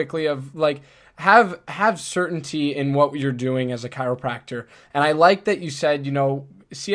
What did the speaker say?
quickly of like have have certainty in what you're doing as a chiropractor. And I like that you said, you know,